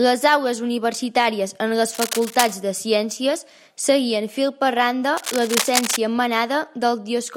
Les aules universitàries en les facultats de ciències seguien fil per randa la docència emanada del